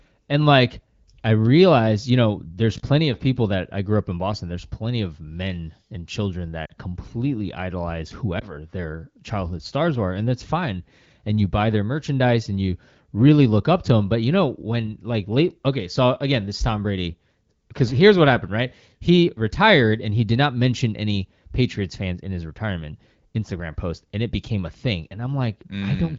And like I realized, you know, there's plenty of people that I grew up in Boston. There's plenty of men and children that completely idolize whoever their childhood stars were, and that's fine. And you buy their merchandise and you really look up to them. But you know, when like late, okay, so again, this Tom Brady, because here's what happened, right? He retired and he did not mention any Patriots fans in his retirement. Instagram post and it became a thing and I'm like mm. I don't